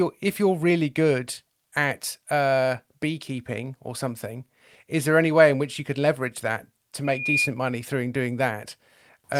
you're if you're really good at uh, beekeeping or something, is there any way in which you could leverage that to make decent money through doing that uh,